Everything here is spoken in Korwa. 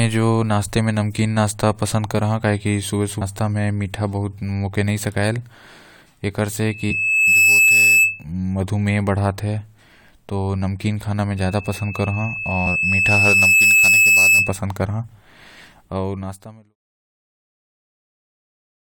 ह सुबह सुबह नाश्ता म मीठा नाश्ता पसंद करो काबर की नामांकित नाश्ता मोला नि सकते काबर की सुबह कुछ मीठा पीबी त दिन पूरा मीठा जाहि। आऊ मीठा म जैसे चाय हो गाइस